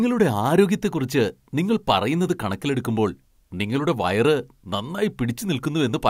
നിങ്ങളുടെ ആരോഗ്യത്തെക്കുറിച്ച് നിങ്ങൾ പറയുന്നത് കണക്കിലെടുക്കുമ്പോൾ നിങ്ങളുടെ വയറ് നന്നായി പിടിച്ചുനിൽക്കുന്നുവെന്ന്